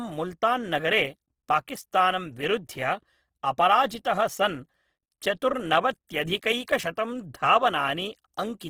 मुल्तान्नगरे पाकिस्तानं विरुद्ध्य अपराजितः सन् चतुर्नवत्यधिकैकशतं धावनानि